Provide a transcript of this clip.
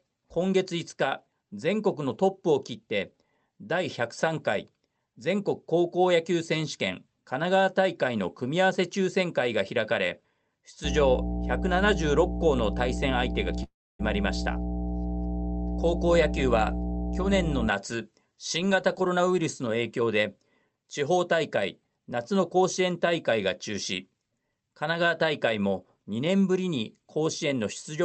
今月5日、全国のトップを切って第103回全国高校野球選手権神奈川大会の組み合わせ抽選会が開かれ、出場176校の対戦相手が決まりました。高校野球は去年の夏、新型コロナウイルスの影響で、地方大会、夏の甲子園大会が中止、神奈川大会も2年ぶりに甲子園の出場